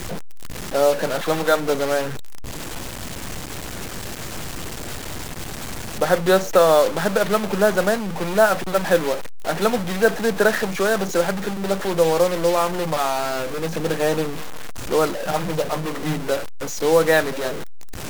اه كان افلامه جامده زمان بحب يا اسطى بحب افلامه كلها زمان كلها افلام حلوه افلامه الجديده ابتدت ترخم شويه بس بحب فيلم لف ودوران اللي هو عامله مع دنيا سمير غانم اللي هو عامله ز- عامله جديد ده بس هو جامد يعني